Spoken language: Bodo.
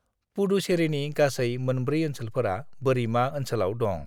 पुडुचेरीनि गासै मोनब्रै ओनसोलफोरा बोरिमा ओनसोलाव दं।